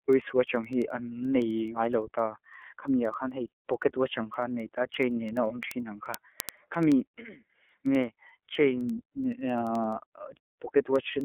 Pocket Watch yung